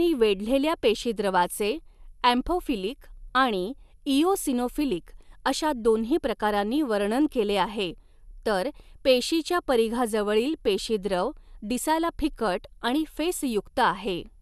वेढलेल्या पेशीद्रवाचे, ॲम्फोफिलिक आणि इओसिनोफिलिक अशा दोन्ही प्रकारांनी वर्णन केले आहे, तर पेशीच्या परिघाजवळील पेशीद्रव, दिसायला फिकट आणि फेसयुक्त आहे.